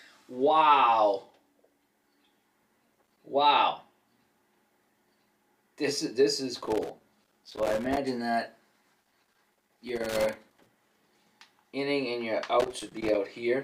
Wow. Wow. This is this is cool. So I imagine that your inning and your out should be out here.